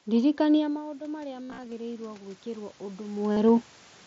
ndirikania maũndũ marĩa magĩrĩirwo gwĩkĩrwo ũndũ mwerũ